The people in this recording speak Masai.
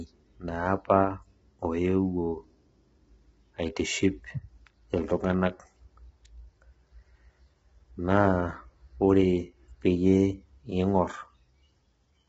naapa oewuo aitiship iltung'anak. Naa ore peyie ing'or